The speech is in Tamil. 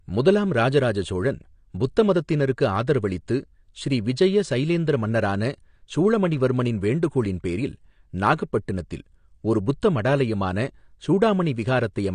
முதலாம் இராஜராஜ சோழன் புத்த மதத்தினருக்கு ஆதரவளித்து, ஸ்ரீவிஜய சைலேந்திர மன்னரான சூளமணிவர்மனின் வேண்டுகோளின் பேரில், நாகப்பட்டினத்தில் ஒரு புத்த மடாலயமான சூடாமணி விஹாரத்தை